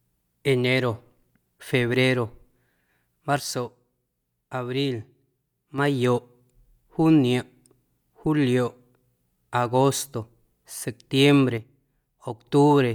Enero, febrero, marzoꞌ, abril, mayoꞌ juniomꞌ, julioꞌ, agosto, septiembre, octubre,